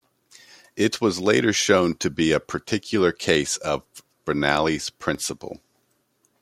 It was later shown to be a particular case of Bernoulli's principle.